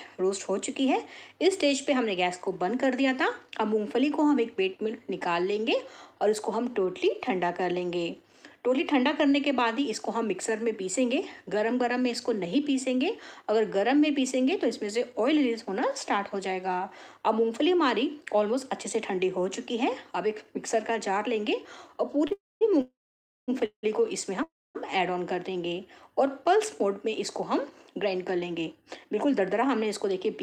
roast हो चुकी है इस स्टेज पे हमने गैस को बंद कर दिया था अब मूंगफली को हम एक पेट में निकाल लेंगे और इसको हम टोटली ठंडा कर लेंगे टोली ठंडा करने के बाद ही इसको हम मिक्सर में पीसेंगे गरम गरम में इसको नहीं पीसेंगे अगर गरम में पीसेंगे तो इसमें से ऑयल रिलीज होना स्टार्ट हो जाएगा अब मूँगफली हमारी ऑलमोस्ट अच्छे से ठंडी हो चुकी है अब एक मिक्सर का जार लेंगे और पूरी मूँगफली को इसमें हम ऐड ऑन कर देंगे और पल्स मोड में इसको हम ग्राइंड कर लेंगे बिल्कुल दरदरा हमने इसको देखिए